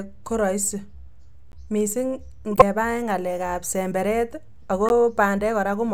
koroisi missing ngepaa en ng'alekab semberet ako bandek kora